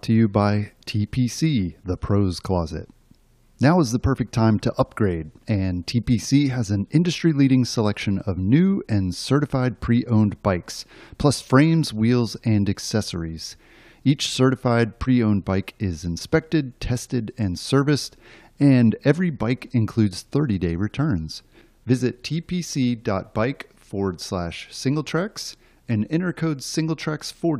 to you by TPC, the Pros Closet. Now is the perfect time to upgrade, and TPC has an industry leading selection of new and certified pre owned bikes, plus frames, wheels, and accessories. Each certified pre owned bike is inspected, tested, and serviced, and every bike includes 30 day returns. Visit tpc.bike forward slash singletracks and enter code Singletracks40